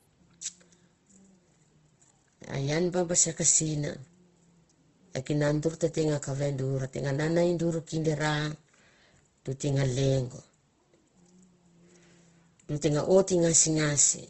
A ian bu baser kasin e kina dur te nga kava dur nga oit te ngasingas